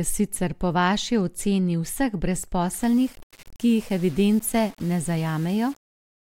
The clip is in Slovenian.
sicer po vaši oceni vseh brezposelnih, ki jih evidence ne zajamejo?